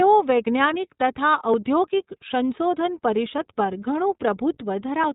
વૈજ્ઞાનિક તથા ઔદ્યોગિક સંશોધન પરિષદ પર ઘણુ પ્રભુત્વ ધરાવતા